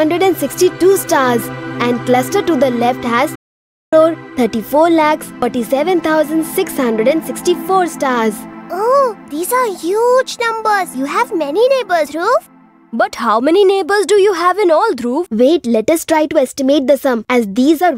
stars and cluster to the left has crore 34 lakhs 47,664 stars. Oh, these are huge numbers. You have many neighbors, Dhruv. But how many neighbors do you have in all, Dhruv? Wait, let us try to estimate the sum as these are